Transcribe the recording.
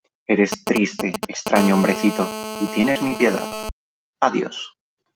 Eres triste , extraño hombrecito , y tienes mi piedad . Adiós .